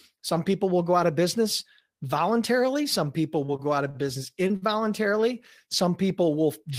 some people will go out of business, voluntarily. Some people will go out of business involuntarily. Some people will